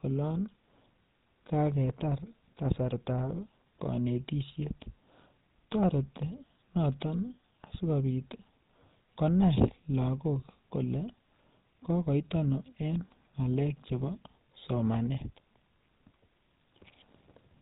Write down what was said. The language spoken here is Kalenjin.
oloon kaketar kasartab konetisiet toreti noton asikobit konai lagok kole kokokoit ano en ngalek Che chebo somanet